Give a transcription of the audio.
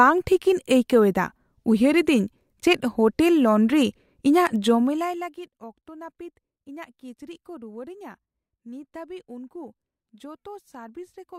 ᱵᱟᱝ ᱴᱷᱤᱠᱤᱧ ᱟᱹᱭᱠᱟᱹᱣ ᱮᱫᱟ, ᱩᱭᱦᱟᱹᱨ ᱮᱫᱟᱧ ᱪᱮᱫ ᱦᱳᱴᱮᱞ ᱞᱚᱱᱰᱨᱤ ᱤᱧᱟᱹᱜ ᱡᱚᱢᱮᱞᱟᱭ ᱞᱟᱹᱜᱤᱫ ᱚᱠᱛᱚ ᱱᱟᱹᱯᱤᱛ ᱤᱧᱟᱹᱜ ᱠᱤᱪᱨᱤᱡ ᱠᱚ ᱨᱩᱣᱟᱹᱲ ᱟᱹᱧᱟ ᱾ ᱱᱤᱛ ᱦᱟᱹᱵᱤᱡ, ᱩᱱᱠᱩ ᱡᱚᱛᱚ ᱥᱟᱨᱵᱷᱤᱥ ᱨᱮᱠᱚ